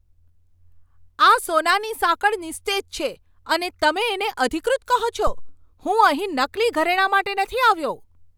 આ સોનાની સાંકળ નિસ્તેજ છે અને તમે તેને અધિકૃત કહો છો? હું અહીં નકલી ઘરેણાં માટે નથી આવ્યો!